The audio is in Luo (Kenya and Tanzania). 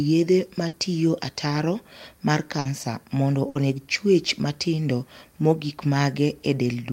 yedhe matiyo ataro mar kansa mondo oneg chuech matindo mogikmage e del